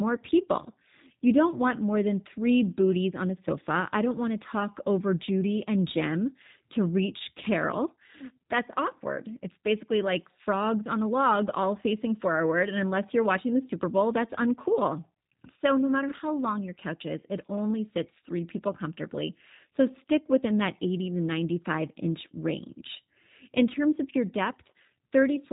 more people. You don't want more than three booties on a sofa. I don't want to talk over Judy and Jem to reach Carol. That's awkward. It's basically like frogs on a log all facing forward. And unless you're watching the Super Bowl, that's uncool. So, no matter how long your couch is, it only sits three people comfortably. So, stick within that 80 to 95 inch range. In terms of your depth, 34